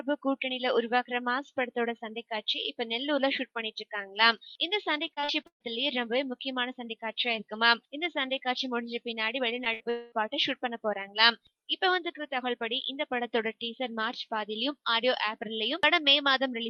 பிரபு கூட்டணியில உருவாக்குற மாஸ் படத்தோட சண்டைக்காட்சி இப்ப நெல்லூர்ல ஷூட் பண்ணிட்டு இருக்காங்களாம் இந்த சண்டைக்காட்சி படத்திலேயே ரொம்பவே முக்கியமான சண்டைக்காட்சியா இருக்குமா இந்த சண்டைக்காட்சி முடிஞ்ச பின்னாடி வெளிநாடு போய் பாட்டை ஷூட் பண்ண போறாங்களாம் இப்ப வந்திருக்கிற தகவல் படி இந்த படத்தோட டீசர் மார்ச் பாதிலையும் ஆடியோ ஏப்ரல்லையும் படம் மே மாதம் ரிலீஸ்